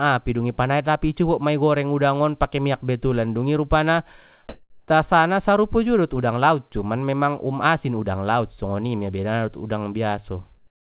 api dung i panaet api i cubo ma i goreng udang on pake miyak betulan dungi rupana, rasana sarupo juo dot udang laut cuman memang um asin udang laut soni mia bedana dot udang biaso.